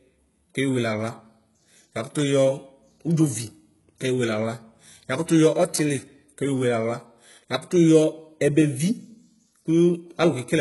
ɛbɛkeowele aɣla; yakutuyɔ udzovi keoweleaɣla; yakutuyo ebe keowele aɣla; yakutuyo otili keyoweleɣla; yakutuyo ebevi kuu alu kekeleevla